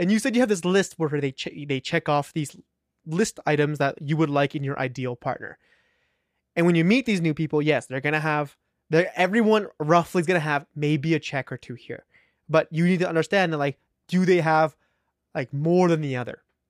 And you said you have this list where they ch- they check off these list items that you would like in your ideal partner. And when you meet these new people, yes, they're gonna have they everyone roughly is gonna have maybe a check or two here, but you need to understand that like, do they have like more than the other?